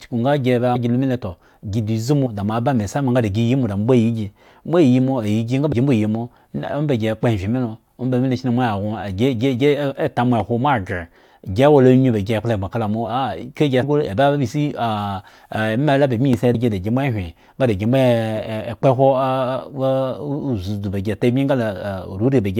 chuku nga gi ba gi lu mile toh gi lazu mo da mo aba mesama nga gi yi mo da mo mbo yi gi, mo ayi mo ayi gi nga ba gi mbo iyi mo omba gi ya ekpo envhye mi lo, omba shine moyagŋo agi ge ge gita mo ehwo moaghre gi wola anyu ba gi ya kpla egba kala mo ah ka gi gu eba nga ba isi ah emela ba bmi ya si gi da ambo hyen, nga da gi mbo eh ekpohwo ah ah uzudzu ba gieta bmi nga la aruri ba